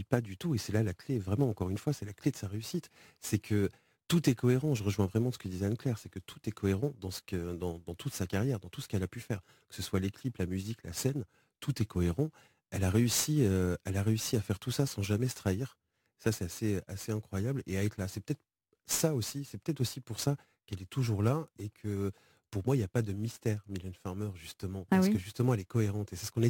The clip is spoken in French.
pas du tout. Et c'est là la clé, vraiment, encore une fois, c'est la clé de sa réussite. C'est que tout est cohérent. Je rejoins vraiment ce que disait Anne-Claire, c'est que tout est cohérent dans, ce que, dans, toute sa carrière, dans tout ce qu'elle a pu faire, que ce soit les clips, la musique, la scène, tout est cohérent. Elle a réussi, euh, elle a réussi à faire tout ça sans jamais se trahir. Ça, c'est assez, assez incroyable et à être là. C'est peut-être ça aussi, c'est peut-être aussi pour ça qu'elle est toujours là et que pour moi, il n'y a pas de mystère, Mylène Farmer, justement, ah parce que justement, elle est cohérente. Et c'est ce qu'on